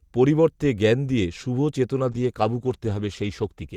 পরিবর্তে জ্ঞান দিয়ে, শুভ চেতনা দিয়ে কাবু করতে হবে সেই শক্তিকে